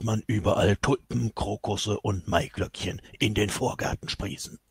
man überall Tulpen, Krokusse und Maiglöckchen in den Vorgärten sprießen.